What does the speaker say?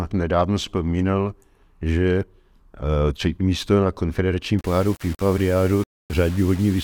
nedávno vzpomínal, že eh, třetí místo na konfederačním pohádu FIFA v Riádu řadí hodně